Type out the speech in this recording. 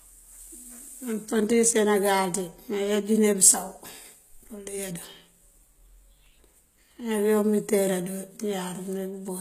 Mampëënţí senegal ţí, manyá jine bësaw; duldi yoduŋ. Manyá këyá umiteera dul; injí yáaţ pëme pëboos.